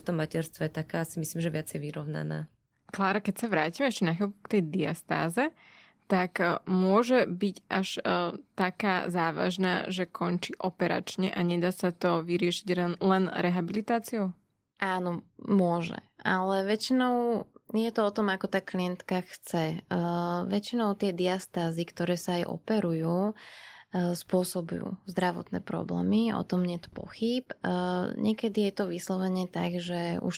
v tom materstve taká si myslím, že viacej vyrovnaná. Klára, keď sa vrátime ešte na chvíľu k tej diastáze, tak e, môže byť až e, taká závažná, že končí operačne a nedá sa to vyriešiť len rehabilitáciou? Áno, môže. Ale väčšinou je to o tom, ako tá klientka chce. Uh, väčšinou tie diastázy, ktoré sa aj operujú, uh, E, spôsobujú zdravotné problémy, o tom nie je pochyb. E, niekedy je to vyslovene tak, že už